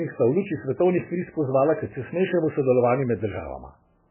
sta v luči svetovnih kriz pozvala k tesnejšemu sodelovanju med državama.